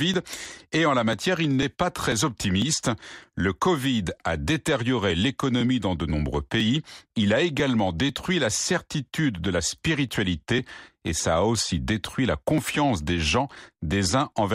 et en la matière il n'est pas très optimiste. Le Covid a détérioré l'économie dans de nombreux pays, il a également détruit la certitude de la spiritualité et ça a aussi détruit la confiance des gens des uns envers